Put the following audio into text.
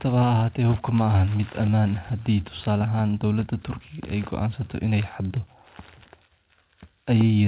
ha ahaatee, hubku ma ahan mid ammaan ah haddii, tusaale ahaan, dowladda Turkiga ay go'aansato in ay xado ayay